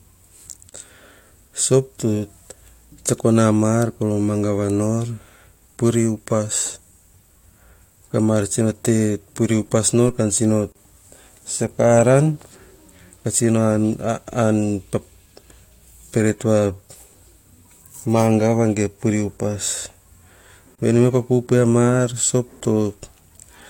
Sop to tsetsakona maar kormama gava nor. Puir upas kama-ar tsino puiri upas nor ka tsino saka aran. Kan tsino an pa peret vamagava geva puiri upas. Veneme pa pupui ama ar. Sop to